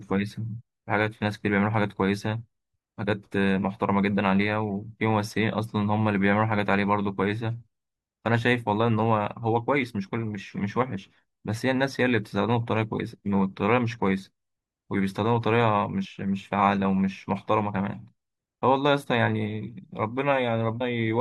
كويسة في حاجات في ناس كتير بيعملوا حاجات كويسة حاجات آه، محترمة جدا عليها وفي ممثلين أصلا هم اللي بيعملوا حاجات عليه برضه كويسة فأنا شايف والله إن هو هو كويس مش كل مش مش وحش بس هي الناس هي اللي بتستخدمه بطريقة كويسة بطريقة مش كويسة وبيستخدموه بطريقة مش مش فعالة ومش محترمة كمان فوالله يا اسطى يعني ربنا يعني ربنا يوفق